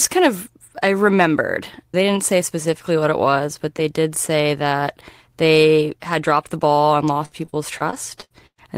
just kind of I remembered. They didn't say specifically what it was, but they did say that they had dropped the ball and lost people's trust, and